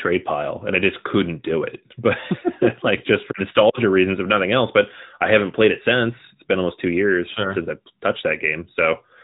trade pile, and I just couldn't do it. But like just for nostalgia reasons, if nothing else. But I haven't played it since. It's been almost two years sure. since I touched that game. So